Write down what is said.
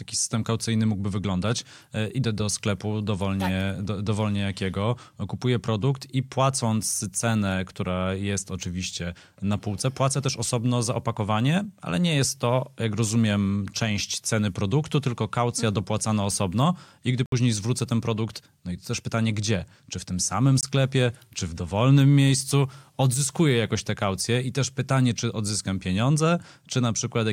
taki system kaucyjny mógłby wyglądać. E, idę do sklepu dowolnie, tak. do, dowolnie jakiego, kupuję produkt i płacąc cenę, która jest oczywiście na półce, płacę też osobno za opakowanie, ale nie jest to, jak rozumiem, część ceny produktu, tylko kaucja hmm. dopłacana osobno i gdy później zwrócę ten produkt, no i to też pytanie gdzie? Czy w tym samym sklepie, czy w dowolnym miejscu? odzyskuję jakoś te kaucje i też pytanie, czy odzyskam pieniądze, czy na przykład